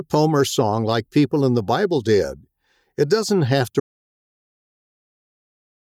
poem or song like people in the Bible did. It doesn't have to